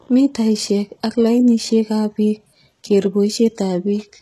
Mitaisiek ak lainisiek ab beek, keer boisietab beek.